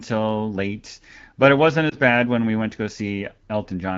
until late. But it wasn't bad when we went to go see Elton John